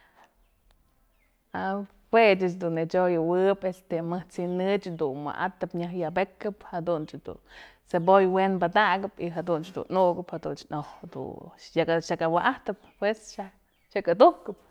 Jue ëch dun nëchyoyëwëb mëj t'sinë ëch dun wa'atëp nyaj yëbëkëp jadunch jedun cebolla we'en padakëp y jadun dun nukëp, jadun ojë nyëkë awa'ajtëp pues, xak adujkëp.